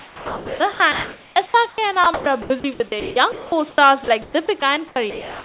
on the other hand S R K Namir are busy with young co stars like Deepika and Kareena